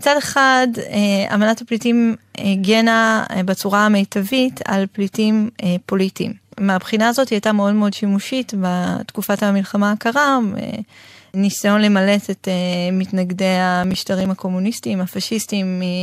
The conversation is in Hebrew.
מצד אחד, אמנת אה, הפליטים הגנה אה, בצורה המיטבית על פליטים פוליטיים. מהבחינה הזאת היא הייתה מאוד מאוד שימושית בתקופת המלחמה הקרה. ניסיון למלט את אה, מתנגדי המשטרים הקומוניסטיים, הפשיסטיים,